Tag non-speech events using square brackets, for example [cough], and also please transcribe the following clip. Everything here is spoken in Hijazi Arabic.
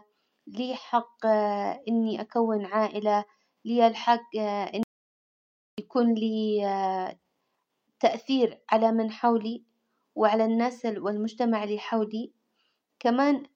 لي حق [hesitation] إني أكون عائلة، لي الحج [hesitation] يكون لي [hesitation] تأثير على من حولي وعلى الناس والمجتمع اللي حولي،